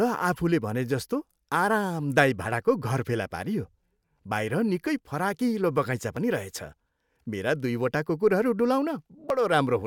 आफुले भनेजस्तो आरामदायी भाडाको घर फेला पारियो। बाहिर निकै फराकिलो बगैँचा पनि रहेछ। मेरा दुईवटा कुकुरहरू डुलाउन बढो राम्रो